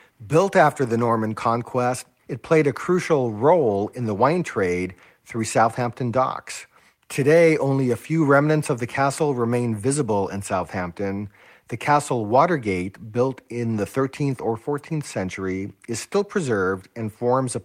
Built after the Norman conquest, it played a crucial role in the wine trade through Southampton docks. Today, only a few remnants of the castle remain visible in Southampton. The castle Watergate, built in the 13th or 14th century, is still preserved and forms a